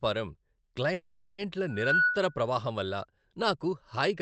వ్యాపారం, క్లయింట్ల నిరంతర ప్రవాహం వల్ల నాకు హాయి